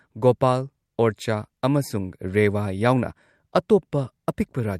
ꯒꯣꯄꯥꯜ, ꯑꯣꯔꯆꯥ ꯑꯃꯁꯨꯡ ꯔꯦꯋꯥ ꯌꯥꯎꯅ ꯑꯇꯣꯞꯄ ꯑꯄꯤꯛꯄ ꯔꯥꯖ꯭ꯌ